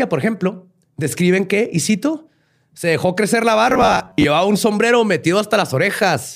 por ejemplo, describen que, y cito, se dejó crecer la barba y llevaba un sombrero metido hasta las orejas.